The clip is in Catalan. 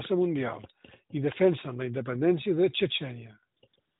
mundial i defensen la independència de Txetxènia.